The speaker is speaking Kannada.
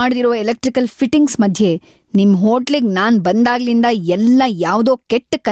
ಮಾಡ್ದಿರೋ ಎಲೆಕ್ಟ್ರಿಕಲ್‌ ಫಿಟಿಂಗ್ಸ್‌ ಮಧ್ಯೆ ನಿಮ್ ಹೋಟ್ಲಿಗ್‌ ನಾನ್‌ ಬಂದಾಗ್ಲಿಂದ ಎಲ್ಲ ಯಾವ್ದೋ ಕೆಟ್‌